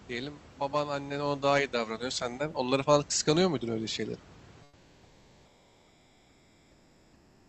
diyelim baban annen ona daha iyi davranıyor senden. Onları falan kıskanıyor muydun öyle şeyleri?